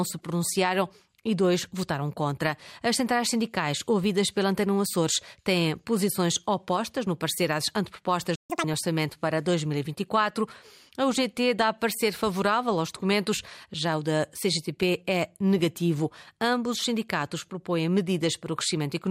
se pronunciaram e dois votaram contra. As centrais sindicais, ouvidas pela Antena 1 Açores, têm posições opostas no parecer às antepropostas do Plano de Orçamento para 2024. A UGT dá parecer favorável aos documentos, já o da CGTP é negativo. Ambos os sindicatos propõem medidas para o crescimento